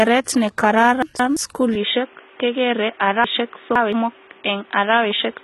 kakeret nekararan-skulishek kekere araweshek somok eng araweshek